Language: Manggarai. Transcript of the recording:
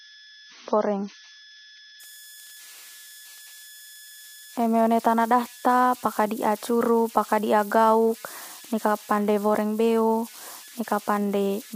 mboreng. Eme one tana data paka di'a curup paka di'a gauk neka pande woreng beo, neka pande